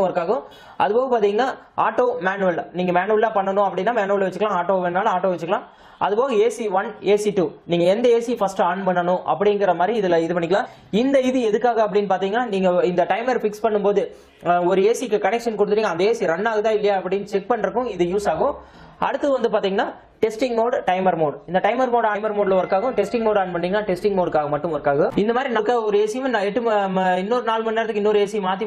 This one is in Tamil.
ஒர்க் ஆகும் அது போக பார்த்தீங்கன்னா ஆட்டோ மேனுவல் நீங்கள் மேனுவலாக பண்ணணும் அப்படின்னா மேனுவல் வச்சுக்கலாம் ஆட்டோ வேணாலும் ஆட்டோ வச்சுக்கலாம் அது போக ஏசி ஒன் ஏசி டூ நீங்கள் எந்த ஏசி ஃபஸ்ட்டு ஆன் பண்ணணும் அப்படிங்கிற மாதிரி இதில் இது பண்ணிக்கலாம் இந்த இது எதுக்காக அப்படின்னு பார்த்தீங்கன்னா நீங்கள் இந்த டைமர் ஃபிக்ஸ் பண்ணும்போது ஒரு ஏசிக்கு கனெக்ஷன் கொடுத்துட்டீங்க அந்த ஏசி ரன் ஆகுதா இல்லையா அப்படின்னு செக் பண்ணுறக்கும் இது யூஸ் ஆகும் அடுத்து வந்து பார்த்தீங்கன்னா டெஸ்டிங் மோட் டைமர் மோட் இந்த டைமர் மோட் ஆன் டைமர் மோட்ல ஒர்க் ஆகும் டெஸ்டிங் மோட் ஆன் பண்ணீங்கன்னா டெஸ்டிங் மோடுக்காக மட்டும் ஒர்க் ஆகும் இந்த மாதிரி ஒருக்க ஒரு ஏசியும் எட்டு இன்னொரு நாலு மணி நேரத்துக்கு இன்னொரு ஏசி மாற்றி